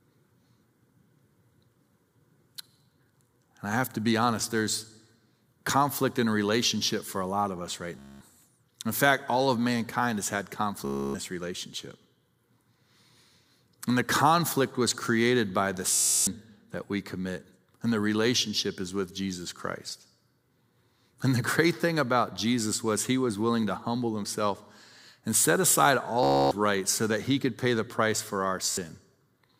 And I have to be honest, there's conflict in a relationship for a lot of us right In fact, all of mankind has had conflict this relationship. And the conflict was created by the sin that we commit and the relationship is with Jesus Christ. And the great thing about Jesus was he was willing to humble himself and set aside all rights so that he could pay the price for our sin.